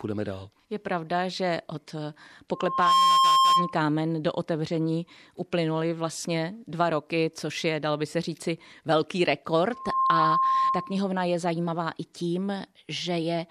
půjdeme dál. Je pravda, že od poklepání na základní kámen do otevření uplynuly vlastně dva roky, což je, dalo by se říci, velký rekord a a ta knihovna je zajímavá i tím, že je